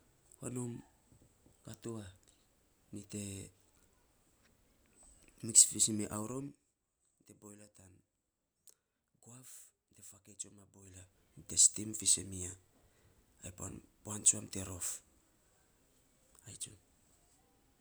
kua nom ka tuva nyi te mix visen mi ya aurom ainy te boil ya tan guaf ainy te fakei ya ma boil tson ya ainy te stim fisen mi ya an puan tsuan te rof ai tsun